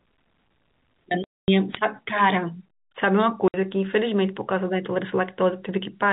Eu lembro, sabe, cara, sabe uma coisa que infelizmente por causa da intolerância à lactose teve que parar.